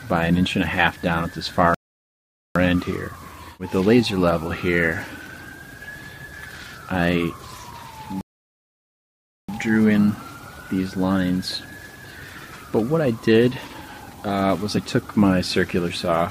by an inch and a half down at this far end here. With the laser level here, I drew in these lines. But what I did uh, was I took my circular saw